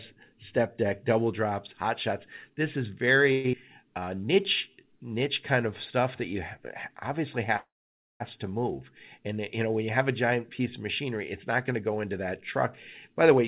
step deck double drops hot shots this is very uh, niche niche kind of stuff that you have, obviously has to move. And you know, when you have a giant piece of machinery, it's not going to go into that truck. By the way,